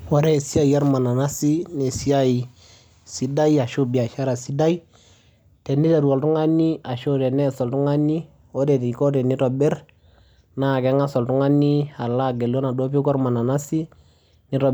Ore esiai ormananasi nee esiai sidai ashu biashara sidai teniteru oltung'ani ashu tenees oltung'ani. Ore eniko tenitobir naa keng'asa oltung'ani alo agelu enaduo peku olmananasi, nitobi